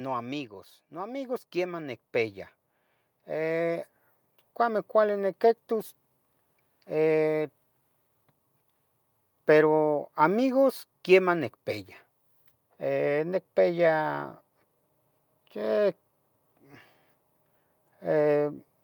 noamigos, noamigos quiemah necpeya. cuame, cuale nequetus, pero amigos quiemah. necpeya, necpeya chet,